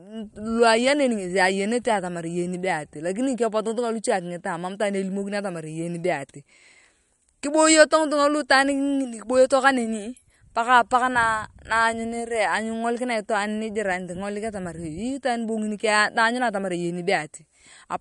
lua nye neni ngesi ayerete atamar nibe ati mam itwaan kilimokini atamar eyei nibe ati kitoyoto ngitunga ngulu itwaan ngini kiboyoto kaneneni paka apak naaa nanyunee nengolikinoa itwaan nijiranit atamar be itwaan be ngini eyei nibe ati